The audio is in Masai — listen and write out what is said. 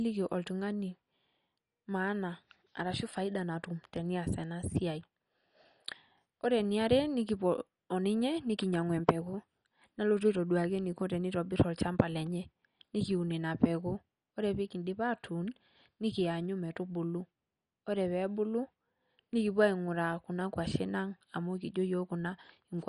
aliki oltung'ani maana arashu faida natum teneas ena siai. Ore eniare nekipuo o ninye nekinyang'u empeku nalotu aitoduaki eniko tenitobir olchamba lenye, nekiun ina peku, ore peekindip atuun nekianyu metubulu. Ore peebulu nekipuo aing'uraa kuna kwashen ang' amu kijo yiok kuna